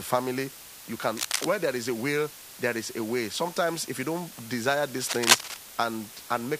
a family. You can, where there is a will, there is a way. Sometimes, if you don't desire these things and and make